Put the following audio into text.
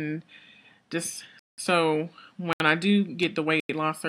just so when I do get the weight loss